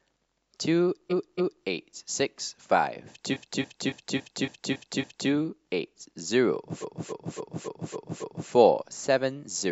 two eight six five two eight zero four seven zero